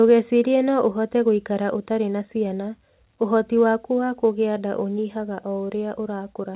Ndũgecirie no ũhote gũikara ũtarĩ na ciana; ũhoti waku wa kũgĩa nda ũnyihaga o ũrĩa ũrakũra.